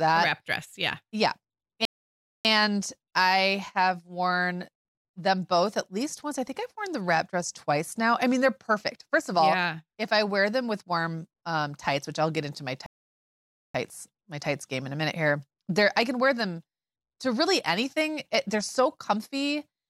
that. wrap dress, yeah, yeah. And I have worn them both at least once. I think I've worn the wrap dress twice now. I mean, they're perfect. First of all, yeah. if I wear them with warm um, tights, which I'll get into my tights my tights game in a minute here, there I can wear them to really anything. It, they're so comfy,